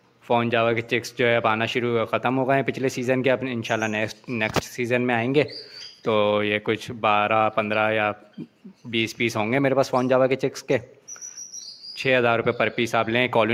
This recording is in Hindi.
फ़ोन जावा के चिक्स जो है अब आना शुरू ख़त्म हो गए हैं पिछले सीज़न के अब इंशाल्लाह नेक्स्ट नेक्स्ट सीज़न में आएंगे तो ये कुछ बारह पंद्रह या बीस पीस होंगे मेरे पास फ़ोन जावा के चिक्स के छः हज़ार रुपये पर पीस आप लें कॉलोनी